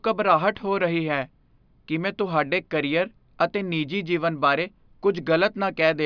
ਘਬਰਾਹਟ ਹੋ ਰਹੀ ਹੈ ਕਿ ਮੈਂ ਤੁਹਾਡੇ ਕਰੀਅਰ ਅਤੇ ਨਿੱਜੀ ਜੀਵਨ ਬਾਰੇ ਕੁੱਝ ਗ਼ਲਤ ਨਾ ਕਹਿ